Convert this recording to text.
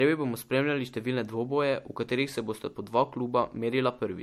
Drevi bomo spremljali številne dvoboje, v katerih se bosta po dva kluba merila prvič.